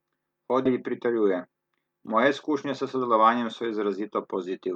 ji pritrjuje: "Moje izkušnje s sodelovanjem so izrazito pozitivne.